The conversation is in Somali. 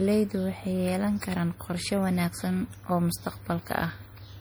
Beeraleydu waxay yeelan karaan qorshe wanaagsan oo mustaqbalka ah.